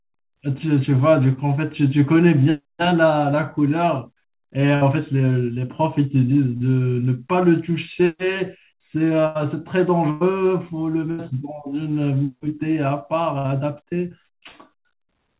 Tu, tu vois, du coup, en fait, tu, tu connais bien la, la couleur. Et en fait, les, les profs, ils te disent de ne pas le toucher. C'est euh, c'est très dangereux. faut le mettre dans une bouteille à part, adaptée.